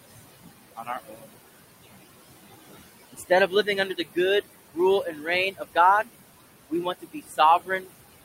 on our own terms. Instead of living under the good rule and reign of God, we want to be sovereign